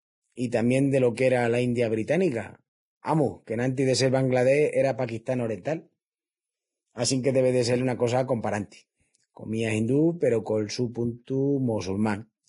i tamién delo qu'era la India Británica. Amus, qu'enantis de sel Bangladés, era Pakistán Orental. Assínque devi de sel una cosa comparanti. Comía hindú peru col su puntu mossulmán.